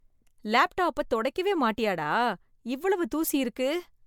லேப்டாப்பத் தொடைக்கவே மாட்டியா டா? இவ்வளவு தூசி இருக்கு!